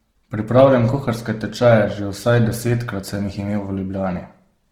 Pripravljam kuharske tečaje, že vsaj desetkrat sem jih imel v Ljubljani.